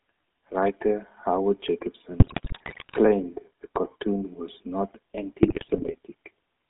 Writer Howard Jacobson claimed the cartoon was not antisemitic.